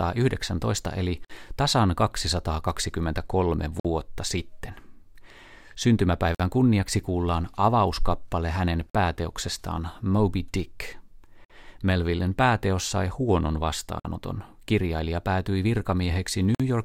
1819 eli tasan 223 vuotta sitten. Syntymäpäivän kunniaksi kuullaan avauskappale hänen pääteoksestaan Moby Dick. Melvillen pääteos sai huonon vastaanoton Kirjailija päätyi virkamieheksi New Yorkin